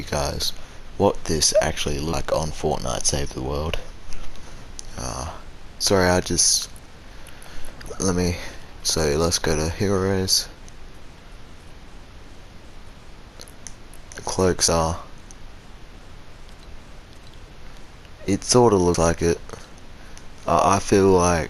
guys what this actually looks like on Fortnite Save the World. Uh, sorry, I just... Let me... So let's go to Heroes. Cloak Star. it sort of looks like it. I feel like